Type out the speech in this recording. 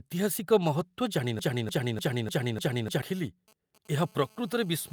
ଐତିହାସିକ ମହତ୍ତ୍ୱ ଜାଣି ଦେଖିଲି ଏହା ପ୍ରକୃତରେ